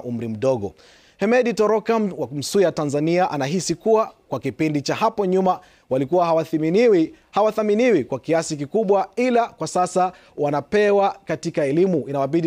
umri mdogo. Hemedi toroka wa Msuya, Tanzania anahisi kuwa kwa kipindi cha hapo nyuma walikuwa hawathaminiwi hawathaminiwi kwa kiasi kikubwa, ila kwa sasa wanapewa katika elimu, inawabidi